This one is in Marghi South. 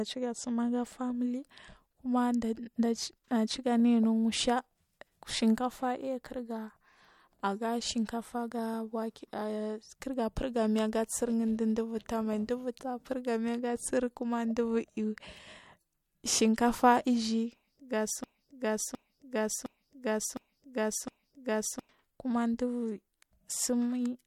ɗachi ga tsum agafamily kuma vciga nigy nu musha shinkafa viya kirga aga shinka faga wake kirga furgami aga tsir ɗinɗubu taah mai ɗubur taah fur gami aga tsir kuma vubur aiyu shinkafa ijin gasimm kuma ɗubur simuyi